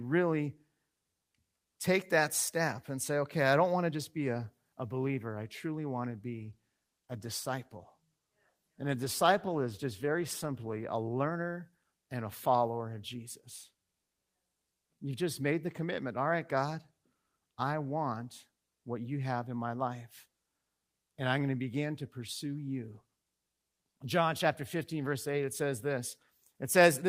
really take that step and say, okay, I don't want to just be a, a believer. I truly want to be a disciple. And a disciple is just very simply a learner and a follower of Jesus. You've just made the commitment. All right, God, I want what you have in my life. And I'm going to begin to pursue you John chapter 15, verse 8, it says this It says, This